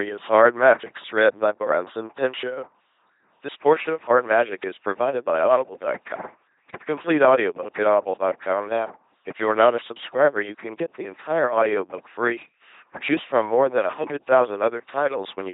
Correia's Hard Magic, as read by Bronson Pinchot. This portion of Hard Magic is provided by Audible.com. Get the complete audiobook at Audible.com now. If you're not a subscriber, you can get the entire audiobook free, or choose from more than a 100,000 other titles when you